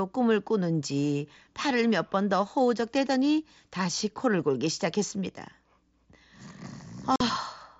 꿈을 꾸는지 팔을 몇 번더 허우적대더니 다시 코를 골기 시작했습니다. 아